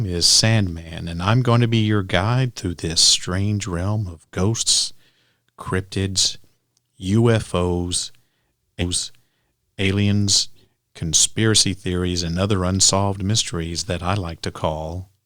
is Sandman, and I'm going to be your guide through this strange realm of ghosts, cryptids, UFOs, aliens, conspiracy theories, and other unsolved mysteries that I like to call